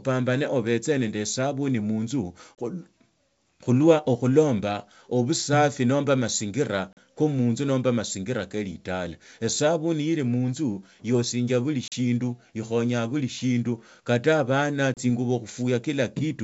opambane obetse nande esabuni munzu khulwa okhulomba obusari, nomba mazingira ko munzu losinjia buli shindu khonyaa buli shindu kata abano, tsinguba khufuya kila kitu,